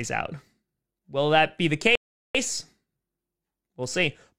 out. Will that be the case? We'll see.